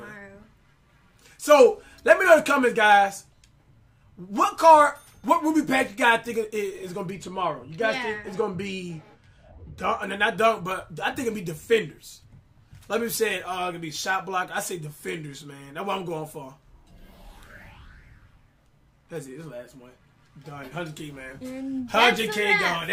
tomorrow. Yeah. So let me know in the comments, guys. What card, what Ruby pack you guys think is going to be tomorrow? You guys yeah. think it's going to be dunk, and uh, not dunk, but I think it'll be defenders. Let me say oh, Uh, it'll be shot block. I say defenders, man. That's what I'm going for. That's it. This last one. Done. 100K, man. 100K mm, gone.